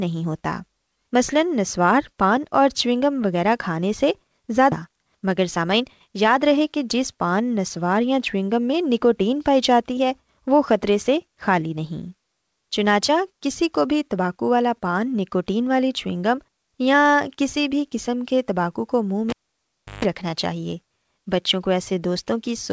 نہیں ہوتا مثلاً نسوار پان اور چوئنگم وغیرہ کھانے سے زیادہ مگر سامعین یاد رہے کہ جس پان نسوار یا چوئنگم میں نکوٹین پائی جاتی ہے وہ خطرے سے خالی نہیں چنانچہ کسی کو بھی تمباکو والا پان نکوٹین والی چوئنگم یا کسی بھی قسم کے تمباکو کو منہ رکھنا چاہیے بچوں کو ایسے دوستوں کی